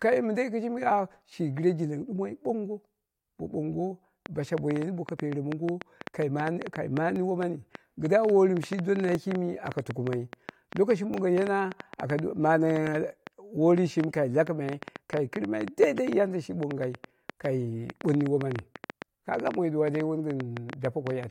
kai kiim wagha shi gɨre jilling ɗumoi boongo bo ɓoongo bo basha ba geni boko pere mongo kai manni womani don wori mɨ shi donna yikii me aka tukumai lokoshi mɨ mongo yena aka do mane worin shimi kai lakɨmai kai kɨrmai dai dai yadda shi ɓongai kai ɓonni womani. Moi ɗuwa dan wun gɨn dape koi a